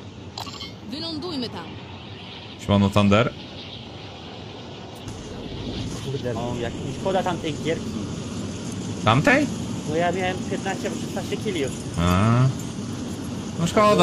Wylądujmy tam. Siemano Thunder. Kurde no, jak mi szkoda tamtej gierki. Tamtej? No ja miałem 15 albo 16 kili już. A. No szkoda,